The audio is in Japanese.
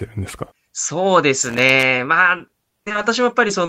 てるんですかそうですね。まあ、ね、私もやっぱりそ